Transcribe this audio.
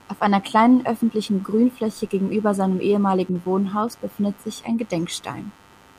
Auf einer kleinen öffentlichen Grünfläche gegenüber seinem ehemaligen Wohnhaus befindet sich ein Gedenkstein.